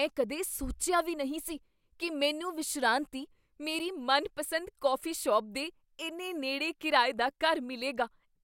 ਕਦੇ ਸੋਚਿਆ ਵੀ ਨਹੀਂ ਸੀ ਕੀ ਮੈਨੂੰ ਵਿਸ਼ਰਾਂਤੀ, ਮੇਰੀ ਮਨਪਸੰਦ ਕੌਫੀ ਸ਼ਾਪ, ਦੇ ਇੰਨੇ ਨੇੜੇ ਕਿਰਾਏ ਦਾ ਘਰ ਮਿਲੇਗਾ